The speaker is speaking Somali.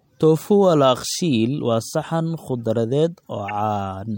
Tofu walaaq-shiil waa saxan khudradeed oo caan